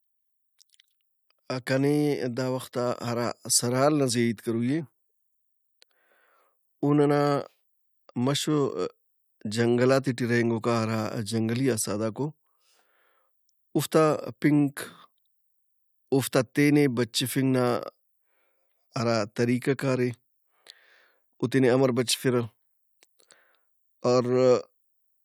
کنے دا وخت آ ہرا سرحال نا زی آ ہیت کروئی اے او ننا مَش و جنگلاتے ٹی رہینگوکا ہرا جنگلیئا سہدارک او، اوفتا پِنک، اوفتا تینے بچفنگ نا ہرا طریہ کار اے۔ او تینے امر بچِفِرہ؟ اور